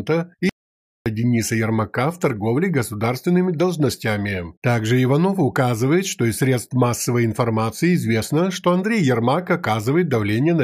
и Дениса Ермака в торговле государственными должностями. Также Иванов указывает, что из средств массовой информации известно, что Андрей Ермак оказывает давление на